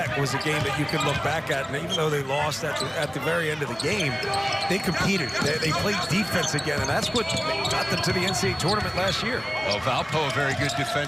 Tech was a game that you could look back at, and even though they lost at the, at the very end of the game, they competed. They, they played defense again, and that's what got them to the NCAA tournament last year. Well, Valpo, a very good defensive